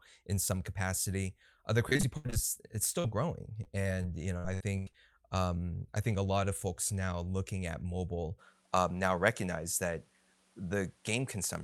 in some capacity. Uh, the crazy part is it's still growing. And, you know, I think, um, I think a lot of folks now looking at mobile um, now recognize that the game consumption,